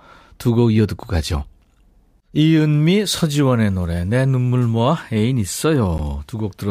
두 곡 이어 듣고 가죠. 이은미, 서지원의 노래, 내 눈물 모아 애인 있어요. 두 곡